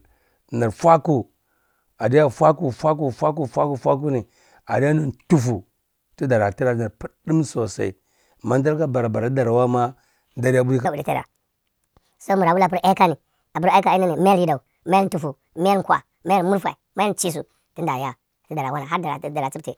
nr fwaku aɗiya fwaku fwaku fwaku fwaku fwakuni aɗiyantufu tɗara travar pdm sosai uɗr lka bara bara tdar mafa nɗar mafa nɗa ɗiya bwui ka quat dar wa so mura wukpr aikani apr aika ini ni mail yi ɗau mail ntufu mail nkwa mail murfa mail nthisu tnɗa zya tɗara kwalae